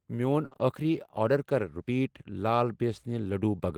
میٚون أخری آرڈر کر رِپیٖٹ لال بیسنہِ لٔڈّوٗ بَغٲر۔